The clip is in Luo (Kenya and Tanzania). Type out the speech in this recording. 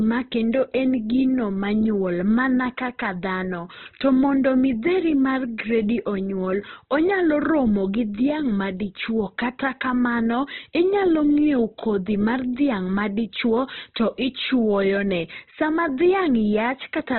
kendo en gino manyuol mana kaka dhano. To mondomi dheri mar gredi onyuol, onyalo romogi dhiang' madichuo, kata kamano inyalo ng'ieo kothi mar dhiang' madichuo to ichuoyone. Sama dhiang' yach, kata